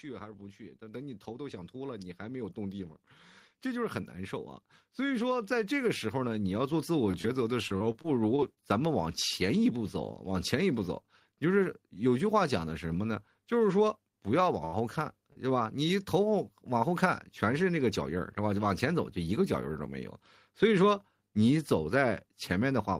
去还是不去？等等，你头都想秃了，你还没有动地方，这就是很难受啊！所以说，在这个时候呢，你要做自我抉择的时候，不如咱们往前一步走，往前一步走。就是有句话讲的是什么呢？就是说，不要往后看，对吧？你头往后看，全是那个脚印儿，是吧？就往前走，就一个脚印儿都没有。所以说。你走在前面的话，